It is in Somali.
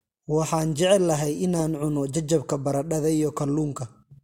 Waxaan jeclahay in aan cuno jajabka baradhada iyo kalluunka.